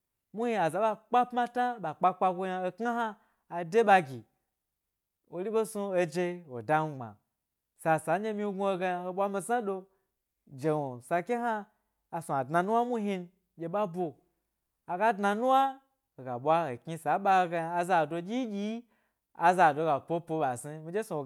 muhni aza ɓa kpa pmata, ɓa kpa kpagu yna ekna hna ga de ɓa gi wori ɓe snu eje wa damigbma sa sa nɗye mi wnu gnu he ge yna he ɓwa mi sna do jewnu sa ke hna, asnu a dna nuwna mu hnin dye ɓa bo, aga dna nuwna hega ɓwa he kni sa ɓa he ge yna, zado dyi-ɗyi, azado ga popo ɓa sni mi dye snu wo